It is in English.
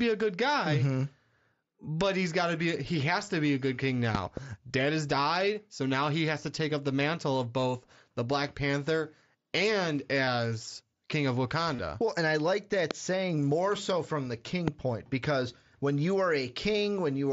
be a good guy, mm-hmm. but he's got to be he has to be a good king now. Dad has died, so now he has to take up the mantle of both the Black Panther and as King of Wakanda. Well, and I like that saying more so from the king point because when you are a king, when you